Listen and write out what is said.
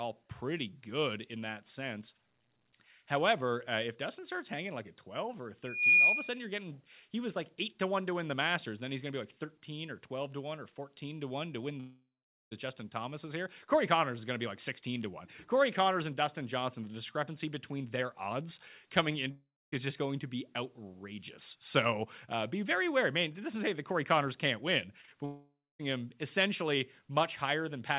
all pretty good in that sense. However, uh, if Dustin starts hanging like a 12 or 13, all of a sudden you're getting, he was like 8 to 1 to win the Masters. Then he's going to be like 13 or 12 to 1 or 14 to 1 to win the because Justin Thomas is here. Corey Conners is going to be like 16 to 1. Corey Conners and Dustin Johnson, the discrepancy between their odds coming into just going to be outrageous. So uh, be very wary. Man, this is hey that Corey Conners can't win, but him essentially much higher than